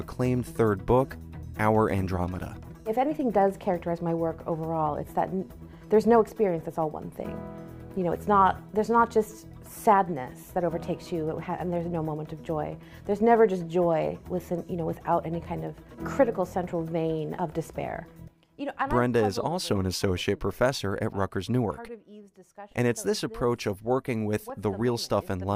acclaimed third book, Our Andromeda. If anything does characterize my work overall, it's that there's no experience that's all one thing. You know, it's not, there's not just sadness that overtakes you and there's no moment of joy. There's never just joy within you know, without any kind of critical central vein of despair. You know, Brenda is also an associate professor at Rutgers Newark. And it's this approach of working with the real stuff in